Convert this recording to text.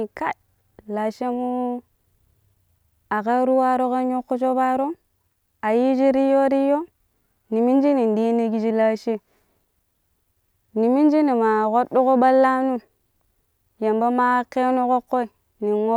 kai lace mo a kare paro kan yokkujo paaron a yiiji riiyoriiyon ne niji ne diine kiji lace ni miniji ma kbadduko ballamo yamba ma akke e no koffoi nen wa